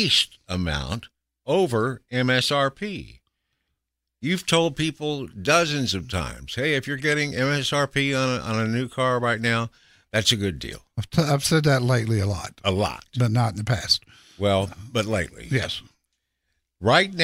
least amount over MSRP. You've told people dozens of times, hey, if you're getting MSRP on a, on a new car right now, that's a good deal. I've, t- I've said that lately a lot. A lot. But not in the past. Well, but lately. Yes. Right